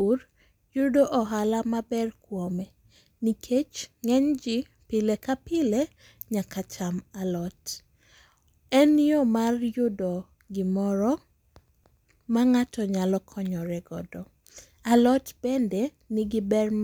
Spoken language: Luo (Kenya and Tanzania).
yudo ohala maber kuome nikech ng'enyji pile ka pile nyaka cham alot. En yo mar yudo gimoro ma ng'ato nyalo konyore godo. Alot bende nigi ber